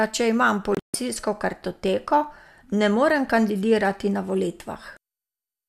da če imam policijsko kartoteko, ne morem kandidirati na volitvah.